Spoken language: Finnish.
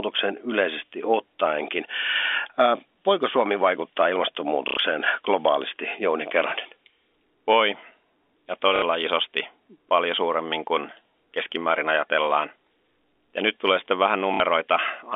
yleisesti ottaenkin. Ää, voiko Suomi vaikuttaa ilmastonmuutokseen globaalisti, Jouni Keränen? Voi, ja todella isosti, paljon suuremmin kuin keskimäärin ajatellaan. Ja nyt tulee sitten vähän numeroita,